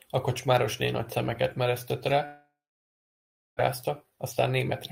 A kocsmárosné nagy szemeket meresztett rá, rázta, aztán németre